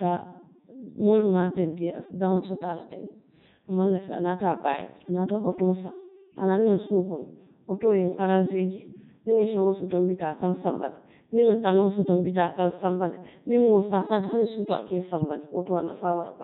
taa moolu maa teŋ akisidaŋo ke. A maŋ lafi a naata wotoo saŋ a ye a naati naŋ suo kono woto ye nafaa soto le, niŋ nŋa hewoo soto nbii taa a se n sanba, niŋ nŋa tanoo soto n bii taa a se nsanba, niŋ moo saasaata hani suutoo a ka i sanba le. Woto a nafaa warata